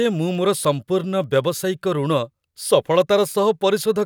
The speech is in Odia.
ଯେ ମୁଁ ମୋର ସମ୍ପୂର୍ଣ୍ଣ ବ୍ୟବସାୟିକ ଋଣ ସଫଳତାର ସହ ପରିଶୋଧ